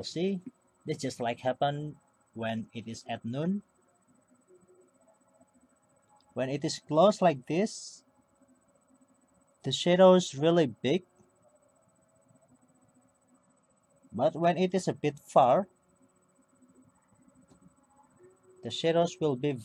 see. This just like happened when it is at noon. When it is close like this, the shadow is really big. But when it is a bit far, the shadows will be